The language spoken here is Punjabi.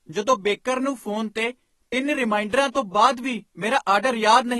ਜਦੋਂ ਬੇਕਰ ਨੂੰ ਫ਼ੋਨ 'ਤੇ ਤਿੰਨ ਰੀਮਾਈਂਡਰਾਂ ਤੋਂ ਬਾਅਦ ਵੀ ਮੇਰਾ ਆਰਡਰ ਯਾਦ ਨਹੀਂ